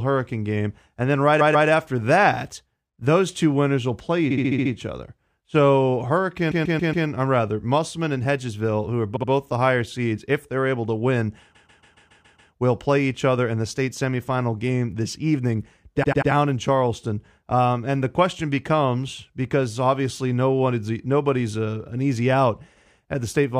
Hurricane game. And then right after that, those two winners will play each other. So Hurricane, or rather, Musselman and Hedgesville, who are both the higher seeds, if they're able to win, will play each other in the state semifinal game this evening down in Charleston. Um, and the question becomes, because obviously no one is, nobody's a, uh, an easy out at the state